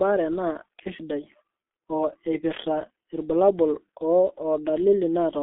embaare naa keisidai o eipirta irbulabol o dalili naaataa